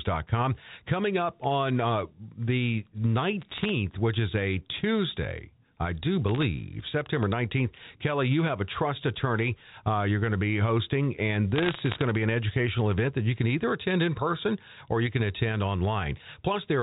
Coming up on uh, the 19th, which is a Tuesday, I do believe, September 19th. Kelley, you have a trust attorney uh, you're going to be hosting, and this is going to be an educational event that you can either attend in person or you can attend online. Plus, there